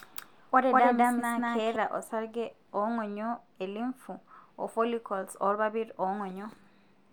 Ore dermis na keeta osarge ongonyo e limfu, ofollicles olpapit, ongonyo.